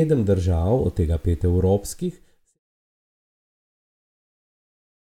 sedem držav, od tega pet evropskih, se je doslej okitilo z naslovom